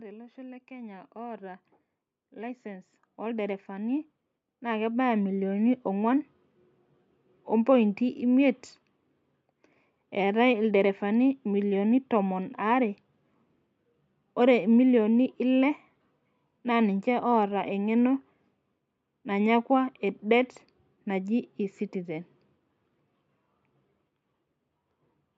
tolosho lekenya ota license oo ilerefani naa kebaya imilioni ong'uan ompointi imiet, etae ilerefani imilioni tomon aare, ore imilioni ile naa niche loota egeno e ecitizen.